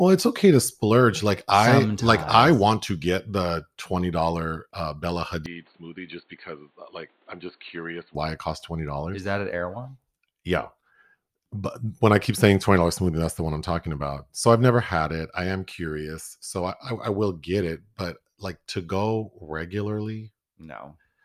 Well, it's okay to splurge. Like I Sometimes. like I want to get the twenty dollar uh, Bella Hadid smoothie just because uh, like I'm just curious why it costs twenty dollars. Is that at Erewhon? Yeah. But when I keep saying twenty dollar smoothie, that's the one I'm talking about. So I've never had it. I am curious, so I, I, I will get it. But like to go regularly, no.